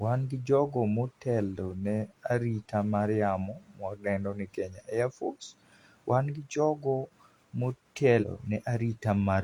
wangi jogo motelone arita mar yamo mwadendoni Kenya Airforce, wan gi jogo motelone arita mar